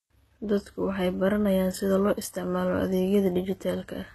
Dadku waxay baranayaan sida loo isticmaalo adeegyada dhijitaalka ah.